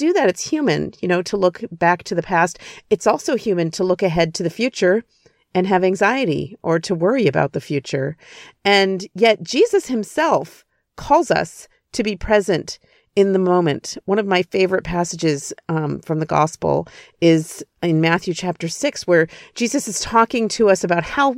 do that. It's human, you know, to look back to the past. It's also human to look ahead to the future and have anxiety or to worry about the future. And yet, Jesus himself calls us to be present in the moment. One of my favorite passages um, from the gospel is in Matthew chapter 6, where Jesus is talking to us about how